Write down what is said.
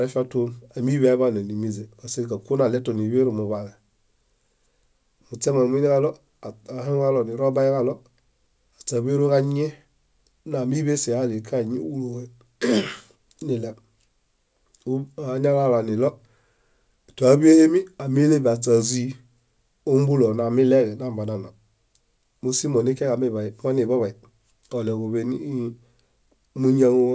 áfiaruefiaton ámiḃeaḃaane níminźe, muśe kákuon aɭeto níḃero muḃaale. Muśemo ahaŋuġaɭo nirobaeġaɭo aśe áḃeroġañie námiḃe sihali kañieġuluhe niɭew ú añalalaniɭo tóaḃehemi ámileḃe áśazii ómbolo namiɭeġe nambenana. Mósimo nikiaġe amiḃay moniḃaḃay oɭeġoḃe ní múñawum